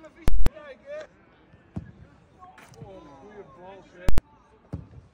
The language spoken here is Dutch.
televisie kijken, hè? Oh, goede bal zeg.